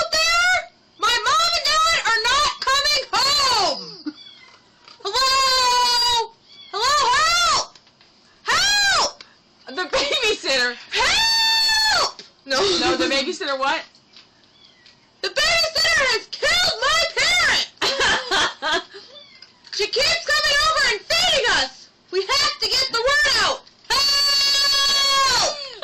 out there? My mom and dad are not coming home! Hello! Hello, help! Help! The babysitter. Help! No. No, the babysitter what?